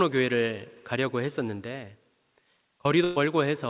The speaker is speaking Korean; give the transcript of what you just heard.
교회를 가려고 했었는데 거리도 멀고